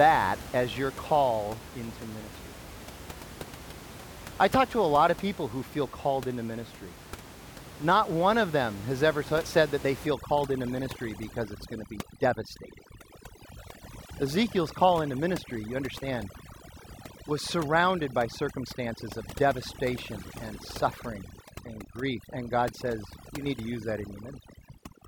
that as your call into ministry? I talk to a lot of people who feel called into ministry. Not one of them has ever said that they feel called into ministry because it's going to be devastating. Ezekiel's call into ministry, you understand, was surrounded by circumstances of devastation and suffering and grief. And God says, You need to use that in your ministry.